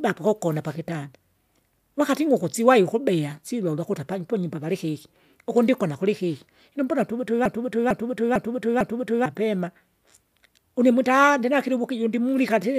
ubape kukona pakitanda, wakati ing'uku siwai ukubea siwa lwakuti apali panyumba palikeki, ukundikona kulikeki, lino mbona tuvu- tulivana mapema. Una mutaa ndinakile uvukiji ndimulika ati